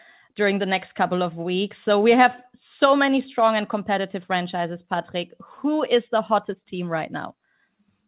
during the next couple of weeks so we have so many strong and competitive franchises patrick who is the hottest team right now